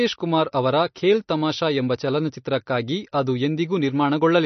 ಕುಮಾರ್ ಅವರ 'ಖೇಲ್ ತಮಾಷಾ' ಎಂಬ ಚಲನಚಿತ್ರಕ್ಕಾಗಿ, ಅದು ಎಂದಿಗೂ ನಿರ್ಮಾಣಗೊಳ್ಳಲಿಲ್ಲ.